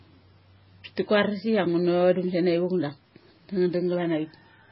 Bes ti kuaras ia ngu na thodum sanai vuk dak dung, dung glan avik.